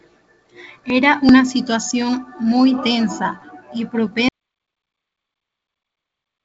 Era una situación muy tensa y propensa